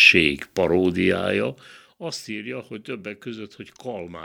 paródiája, azt írja, hogy többek között, hogy Kalmár